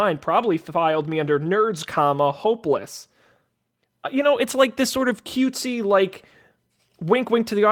mind probably filed me under nerds, comma, hopeless. Uh, you know, it's like this sort of cutesy, like, wink wink to the